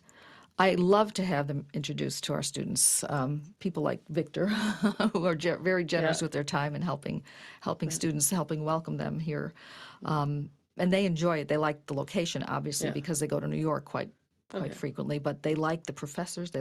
I love to have them introduced to our students. Um, people like Victor, who are ge- very generous yeah. with their time and helping helping right. students, helping welcome them here. Um, and they enjoy it. They like the location, obviously, yeah. because they go to New York quite quite okay. frequently. But they like the professors. They